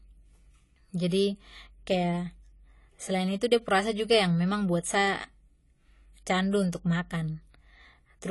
jadi kaya selain itu de pu rasa juga yang memang buat sa candu untuk makan